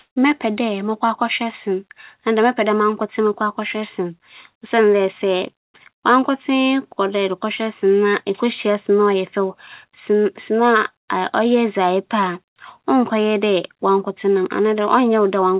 M'enyi gye dɛ mo nko mobͻkͻ beebi akɛtsena na medzidzi kyen dɛ monko mobͻkͻ beebi akͻhwɛ sene. Siantsir nye dɛ, sene dze myimpa kor nnhwɛ ma ͻnnyɛ yie, ͻwͻ dɛ enya obi tsena wo nkyɛn na enye no ka sene a erohwɛ no ho asɛm na edzidzi dze, wo nkotsee tsena ase na edzidzi a, nna w'ahom ka wo ho osiandɛ obiara mmbɛgyegye wo kasa ͻbɛma w'edziban atram